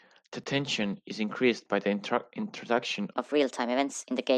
The tension is increased by the introduction of real-time events in the